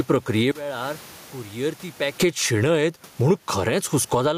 प्रक्रिये वेळार कुरियर ती पॅकेज शेणयत म्हूण खरेंच हुसको जाल्लो